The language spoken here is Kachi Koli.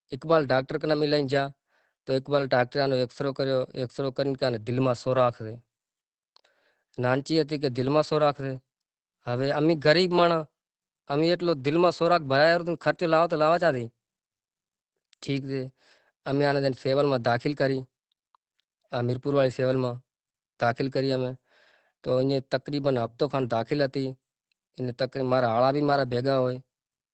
اقبال ڈاکٹر پانھیں بی لئی نے جیا تو اقبال ڈاکٹر آنو ایکس رو کریو ایکسرو کری نے کے آنے دل ما سوراخ سے۔ نانکی ہتی کے دل ما سوراخ سے۔ ہوے امی غریب مانڑھا ، امی ایٹلو دل ما سوراخ باہر نو خرسو لاوو تو لاوو چانچی۔ ٹھیک سے۔ امے آنے جئی نے سیول ما داخل کری آ میر پوُر واری سیول ما داخل کری امے۔ تو ایاں تقریباّّ ہفتو ایاں داخل ہتی اینی تکری مارا ہارا بھی بھیگا ہوئی